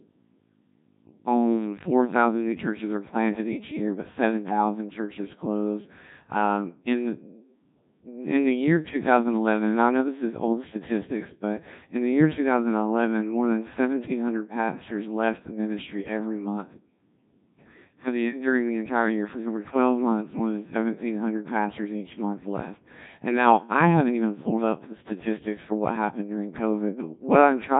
um, 4,000 new churches are planted each year, but 7,000 churches close. Um, in the, in the year 2011, and I know this is old statistics, but in the year 2011, more than 1,700 pastors left the ministry every month for the during the entire year for over 12 months more than 1700 pastors each month left and now i haven't even pulled up the statistics for what happened during covid but what i'm trying